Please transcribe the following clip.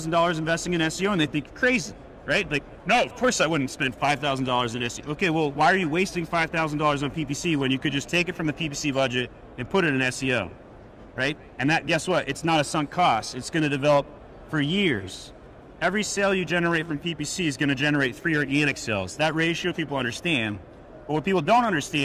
dollars investing in SEO? And they think crazy, right? Like, no, of course I wouldn't spend five thousand dollars in SEO. Okay, well, why are you wasting five thousand dollars on PPC when you could just take it from the PPC budget and put it in SEO, right? And that, guess what? It's not a sunk cost. It's going to develop for years, every sale you generate from PPC is going to generate three organic sales. That ratio people understand. But what people don't understand